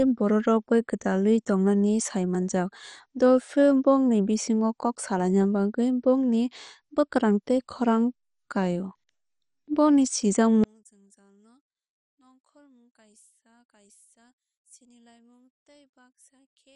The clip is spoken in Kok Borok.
borok rok bai gwdalwui tongnani sai manjak. Dolphines bongni bisingo kok slaina bagwui bongni bwkrang tei khorang khai o. Bongni sijakmung jwngjal ni nongkhormung kaisa kasia sinilaimung tei bagsa khe